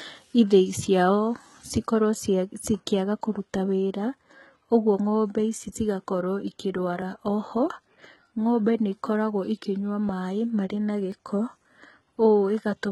ithĩi ciao cikorwo cikĩaga kũruta wĩra ũgo ng'ombe ici cigakorwo ikĩrwara oho ngombe nĩ ĩkoragwo ĩkĩnyua maaĩ marĩ na gĩko ũũ ĩgatũma